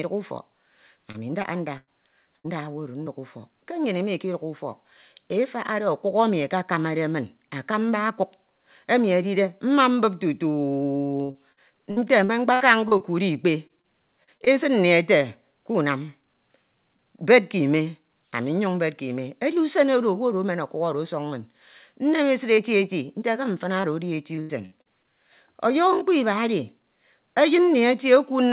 iduk ufok. Ami ndaha nda nda owu oro nduk ufok. ke. Nnyin ima ikiduk ufọk. e~fahade okuk emi e~kakanamade min. akamba okuk. emi edide mma mbup tutu mte me mkpeka nkekud~e, ikpe. esid nni ete kunam. bed ke ime. ami myuñ bed ke ime. edi ke usen oro owu oro emen okuk oro osuk inñ. eyenam ndohode ke mfin edi eti usen. Ọyọho mkpo iba edi eyin mmi etie ekiid